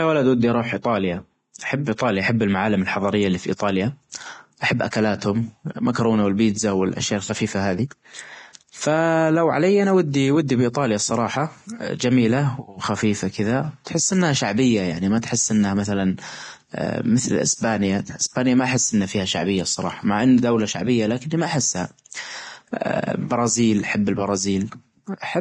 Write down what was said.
يا ولد ودى اروح ايطاليا، أحب ايطاليا أحب المعالم الحضارية اللى ف ايطاليا، أحب أكلاتهم المكرونه والبيتزا والأشياء الخفيفة هذى، ف لو عليا أنا ودى-ودى بإيطاليا الصراحة چميلة وخفيفة كدا تحس إنها شعبية يعنى ما تحس إنها مثلا مثل إسبانيا، إسبانيا ما أحس إن فيها شعبية الصراحة مع إن دولة شعبية لكنى ما أحسها، برازيل أحب البرازيل، أحب